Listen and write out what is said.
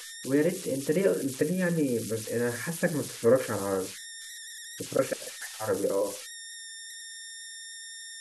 ويا ريت انت ليه انت ليه يعني ما ب- انا حاسك ما بتتفرجش على العربي ما بتتفرجش على أي حاجة عربي اه